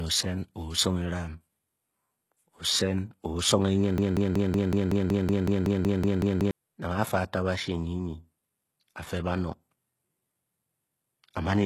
océn o’sung e’vam’n ōō sung enyn. nang afé atabashi nyi-nyi ā fe banō a’mān